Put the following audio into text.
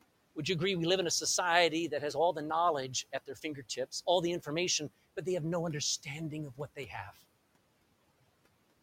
would you agree we live in a society that has all the knowledge at their fingertips, all the information, but they have no understanding of what they have?